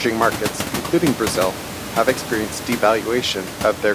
markets, including Brazil, have experienced devaluation of their